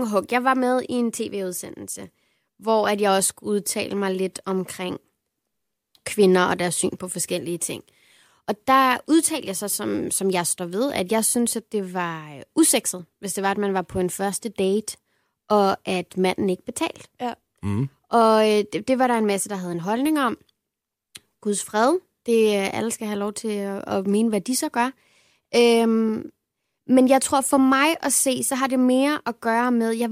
hug. Jeg var med i en tv-udsendelse, hvor at jeg også skulle udtale mig lidt omkring kvinder og deres syn på forskellige ting. Og der udtalte jeg så, som, som jeg står ved, at jeg synes, at det var øh, usekset, hvis det var, at man var på en første date, og at manden ikke betalte. Ja. Mm. Og øh, det, det var der en masse, der havde en holdning om. Guds fred, det øh, alle skal have lov til at, at mene, hvad de så gør. Øhm, men jeg tror for mig at se, så har det mere at gøre med, jeg